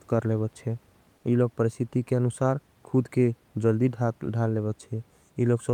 कर ले वच्छे इलोग प्रसिती के अनुसार खुद के जल्दी ढाल ले। वच्छे इलोग